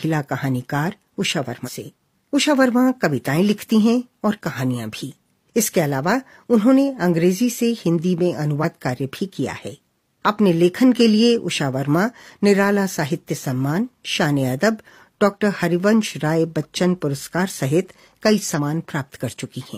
महिला कहानीकार उषा वर्मा से उषा वर्मा कविताएं लिखती हैं और कहानियां भी इसके अलावा उन्होंने अंग्रेजी से हिंदी में अनुवाद कार्य भी किया है अपने लेखन के लिए उषा वर्मा निराला साहित्य सम्मान शान अदब डॉक्टर हरिवंश राय बच्चन पुरस्कार सहित कई सम्मान प्राप्त कर चुकी हैं